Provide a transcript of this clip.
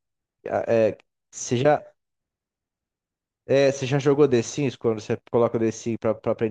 A- É, você já, é, você já jogou The Sims quando você coloca o The Sims pra, pra aprender